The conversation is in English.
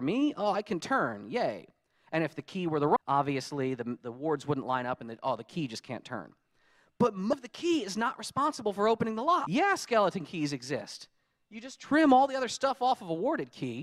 me? Oh, I can turn, yay. And if the key were the wrong obviously the, the wards wouldn't line up and the, oh, the key just can't turn. But most of the key is not responsible for opening the lock. Yeah, skeleton keys exist. You just trim all the other stuff off of a warded key.